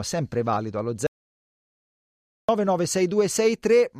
sempre valido allo 996263, ma